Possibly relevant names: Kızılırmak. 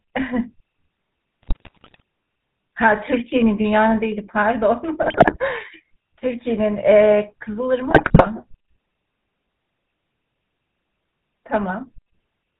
Ha Türkiye'nin dünyanın değildi pardon. Türkiye'nin e, Kızılırmak mı? Tamam.